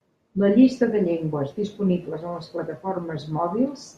La llista de llengües disponibles en les plataformes mòbils